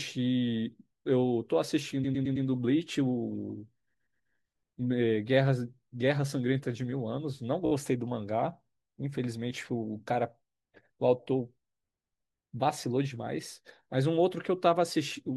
assisti. Eu tô assistindo o Bleach, o eh, Guerras, Guerra Sangrenta de Mil Anos. Não gostei do mangá. Infelizmente, o cara, o autor vacilou demais. Mas um outro que eu tava assistindo.